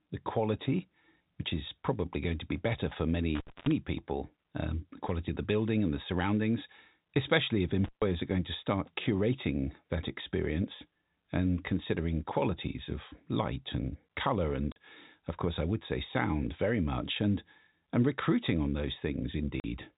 the quality, which is probably going to be better for many, many people, um, the quality of the building and the surroundings, especially if employers are going to start curating that experience and considering qualities of light and color and, of course, I would say sound very much. And and recruiting on those things, indeed.